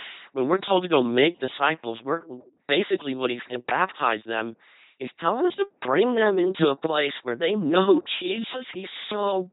when we're told to go make disciples, we're basically what he's and baptize them. He's telling us to bring them into a place where they know Jesus. He's so